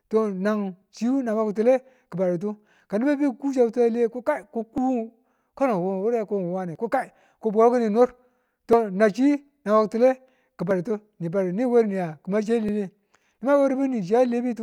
to nan chiru naba ki̱tule ki̱baditu ka niba be ku chabtitale ko kano kuwu wu wure? ko wu wane ko kai bwewu kini nir nanchi naba kitule kibeditu nan werni ama chiya lele, niba werbuq ni kima chiya lebitu